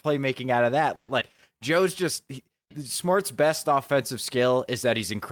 playmaking out of that. Like Joe's just, he, Smart's best offensive skill is that he's